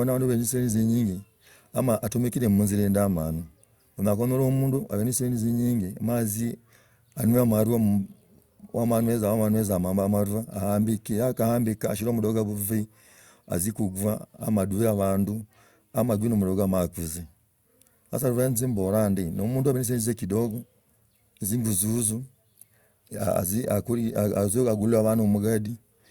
na abandu bali nitsisendi tsinyingi ama amumikile munzila idamanu onyala khunyola omundu ali ne tsisendi tsinyinji ma ozie anywe amalwa aambikiyi kandbi vuvi, atzie kurua ama aduye abandu ama agwe na mudoka manakuzie sasa eso mbola ndi nomundu abi na tsisendi tsa kidogo singa zuzu alzia agule abana umugadi